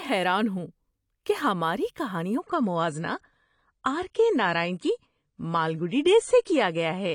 حیران ہوں کہ ہماری کہانیوں کا موازنہ آر کے نارائن کی مالگوڈی ڈیز سے کیا گیا ہے!